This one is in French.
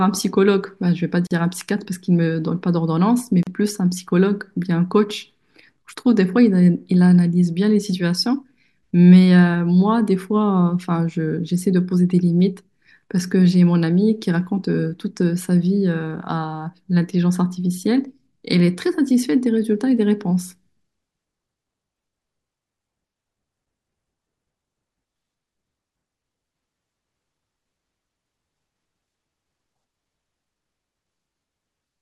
un psychologue. Ben, je vais pas dire un psychiatre parce qu'il me donne pas d'ordonnance, mais plus un psychologue ou bien un coach. Je trouve des fois, il, a- il analyse bien les situations. Mais euh, moi, des fois, euh, enfin, je- j'essaie de poser des limites parce que j'ai mon amie qui raconte euh, toute euh, sa vie euh, à l'intelligence artificielle et elle est très satisfaite des résultats et des réponses.